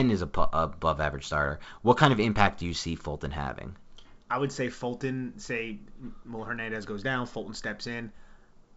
is a above average starter. What kind of impact do you see Fulton having? I would say Fulton. Say, well, Hernandez goes down, Fulton steps in.